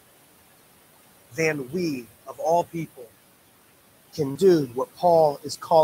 then we, of all people, can do what Paul is calling